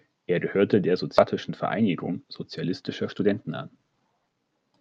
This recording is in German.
Er gehörte der sozialdemokratischen Vereinigung sozialistischer Studenten an.